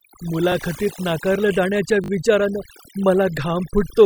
मुलाखतीत नाकारलं जाण्याच्या विचारानं मला घाम फुटतो.